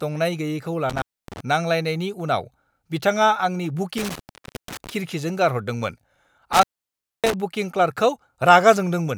दंनाय गैयैखौ लाना नांलायनायनि उनाव बिथाङा आंनि बुकिं खिरखिजों गारहरदोंमोन, बुकिं क्लार्कखौ रागा जोंदोंमोन